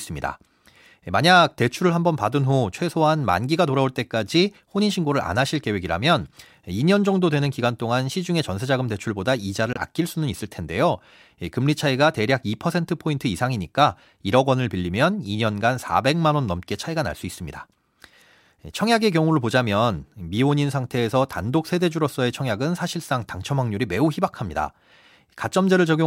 있습니다. 예, 만약 대출을 한번 받은 후 최소한 만기가 돌아올 때까지 혼인신고를 안 하실 계획이라면 2년 정도 되는 기간 동안 시중의 전세자금 대출보다 이자를 아낄 수는 있을 텐데요. 예, 금리 차이가 대략 2%포인트 이상이니까 1억 원을 빌리면 2년간 400만원 넘게 차이가 날 수 있습니다. 예, 청약의 경우를 보자면 미혼인 상태에서 단독 세대주로서의 청약은 사실상 당첨 확률이 매우 희박합니다. 가점제를